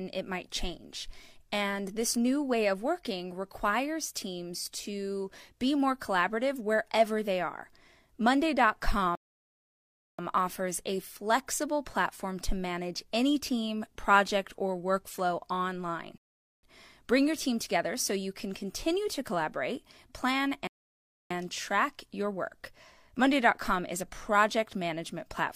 it might change. And this new way of working requires teams to be more collaborative wherever they are. Monday.com offers a flexible platform to manage any team, project, or workflow online. Bring your team together so you can continue to collaborate, plan, and track your work. Monday.com is a project management